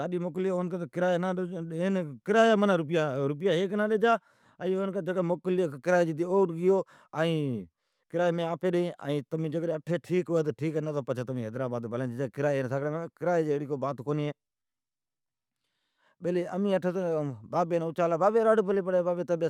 گاڈیموکلی ھی این کرائیا ڈجا منی رپیا ھیک نہ ڈجا ۔ ائین کیجا جکی موکلی ھی کرائیا اوٹھ جتے گیو، ائین ڈڑیین کیلی این تون روپیا نا ڈیو، تاٹھ ماگی تو کیو جکین تنین کیلی اوٹھون گیو، بھلین اٹھی ٹھیک ھوی تو ٹھیک نتو ٹمئین حیدرآباد گیتی جاذا، مین کیلی کرایی جی کو بات کونی ہے۔ امین بابی اچالا بابی جی رڑ پلی پڑی بابی جی طبعیت